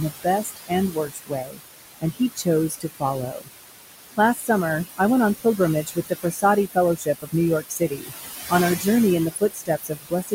the best and worst way, and he chose to follow. Last summer, I went on pilgrimage with the Frassati Fellowship of New York City. On our journey in the footsteps of Blessed